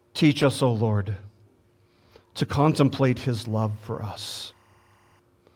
Teach us, O Lord, to contemplate his love for us.